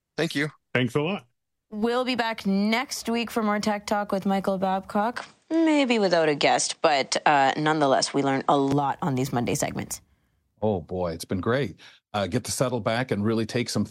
Thank you. Thanks a lot. We'll be back next week for more Tech Talk with Michael Babcock, maybe without a guest, but uh, nonetheless, we learn a lot on these Monday segments. Oh boy, it's been great. Uh, get to settle back and really take some